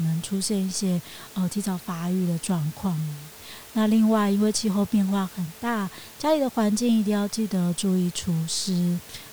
能出现一些呃提早发育的状况哦。那另外，因为气候变化很大，家里的环境一定要记得注意除湿，